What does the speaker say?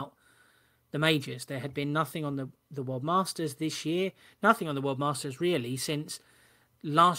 the majors. There had been nothing on the, the World Masters this year, nothing on the World Masters really since last